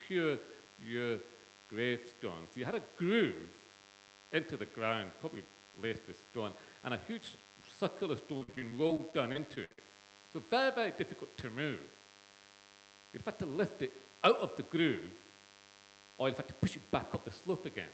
secure your gravestone. So you had a groove into the ground, probably laced with stone, and a huge circular stone had been rolled down into it. So very, very difficult to move. You'd have had to lift it out of the groove, or you'd have had to push it back up the slope again,